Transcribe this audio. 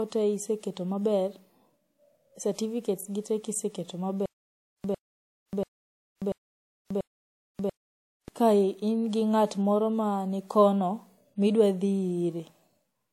tee iseketo maber certificates gi tee kiseketo maber, ka ingi ng'at moro ma nikono ma idwadhii ire.